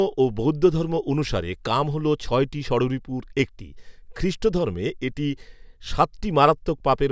ও বৌদ্ধধর্ম অনুসারে কাম হল ছয়টি ষড়ঋপুর একটি। খ্রিষ্টধর্মে এটি সাতটি মারাত্মক পাপের